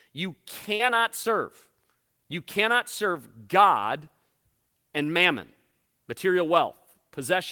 You cannot serve. You cannot serve God and mammon, material wealth, possessions,